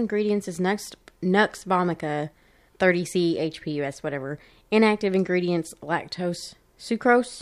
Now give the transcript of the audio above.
ingredients is Nux, Nux vomica, 30C, HPUS, whatever. Inactive ingredients, lactose, sucrose,